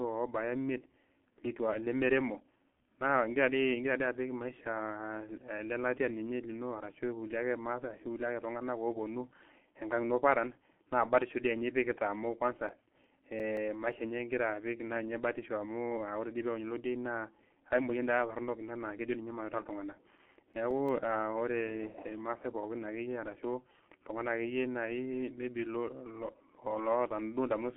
obaya imiet, lemeremo naa ingira dei apik maisha le latia lino arashu ilkulie ake maasai arashu ilkulie tung'ana oopuonu oopuonu paran, naa batisho enye dei ipikita amu kwasa, maisha enye ing'ira apik batisho amu ore dei peony kulo dien naa ai moyian dii ina torono naa tulng'ana. Neaku ore aake iyie iltung'ana ashu ake iyyie ilmaasai maybe iloata duo indamunoot